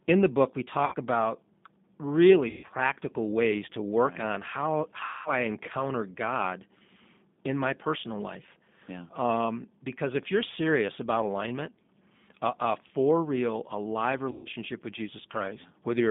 in the book, we talk about really practical ways to work right. on how how I encounter God in my personal life. Yeah. Um, because if you're serious about alignment, a, a, for real, alive relationship with Jesus Christ, yeah. whether you're